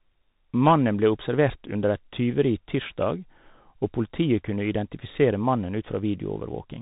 Mannen ble observert under et tyveri tirsdag og politiet kunne identifisere mannen ut fra videoovervåking.